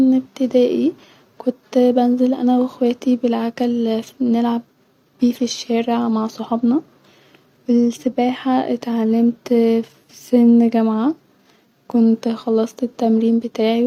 ابتدائى -كنت-بننزل انا واخواتي-بالعجل فا-نلع-ب بيه فالشارع مع صحابنا-والسباحه اتعلمت في-سن- جامعه-كنت خلصت التمرين